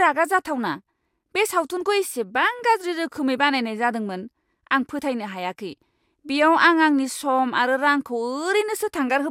रागा जाथावना, बे सावथुनखौ इसेबां गाज्रि रोखोमै बानायनाय जादोंमोन। आं फोथायनो हायाखै बेयाव आं आंनि सम आरो रांखौ ओरैनोसो थांगारहोबाय!